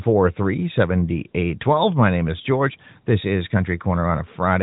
743-7812. My name is George. This is Country Corner on a Friday